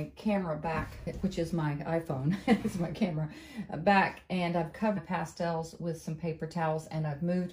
camera back, which is my iPhone, it's my camera, uh, back, and I've covered pastels with some paper towels, and I've moved